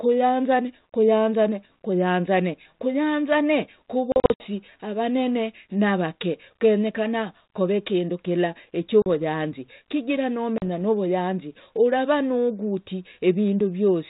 kuyanzane kuyanzane. kuyanzane kuvosi avanene navak. Genyekana kove ikindu kila ichuvuyanzi, chigira nomenya nuvuyanzi urava nuguti ivindu vyosi.